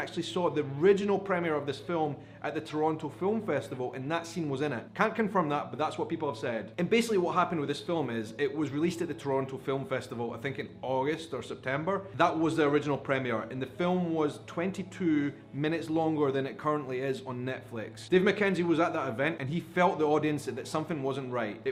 actually saw the original premiere of this film at the Toronto Film Festival, and that scene was in it. Can't confirm that, but that's what people have said. And, basically what happened with this film is it was released at the Toronto Film Festival, I think in August or September. That was the original premiere and the film was 22 minutes longer than it currently is on Netflix. Dave Mackenzie was at that event and he felt the audience that something wasn't right. It